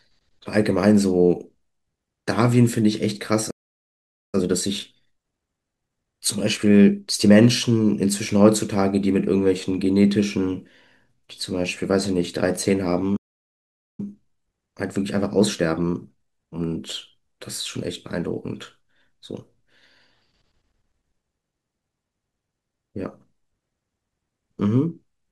Allgemein so Darwin finde ich echt krass, also dass sich zum Beispiel, dass die Menschen inzwischen heutzutage, die mit irgendwelchen genetischen, die zum Beispiel, weiß ich nicht, 13 haben, halt wirklich einfach aussterben und das ist schon echt beeindruckend. So, ja. Mhm.